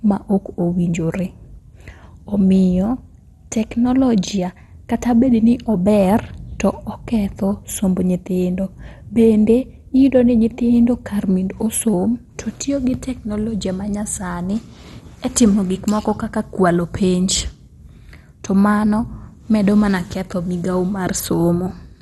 maok owinjore. Omiyo teknolojia kata bedni ober to oketho somb nyithindo, bende iyudo ni nyithindo kar mondo osom to tiyo gi teknolojia manyasani e timo gikmoko kaka kwalo penj to mano medo mana ketho migao mar somo.